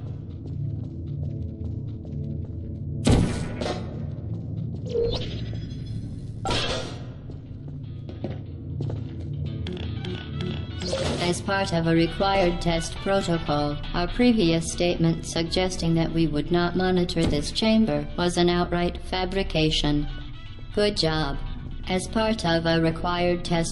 As part of a required test protocol, our previous statement suggesting that we would not monitor this chamber was an outright fabrication. Good job. As part of a required test